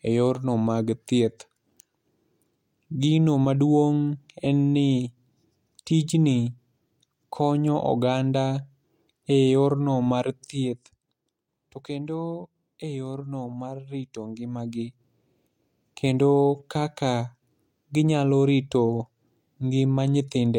e yorno mag hieth. Gino maduong' en ni tijni konyo oganda e yorno mar thieth. To kendo e yorno mar rito ngimagi. Kendo kaka ginyalo rito ngima nyithindegi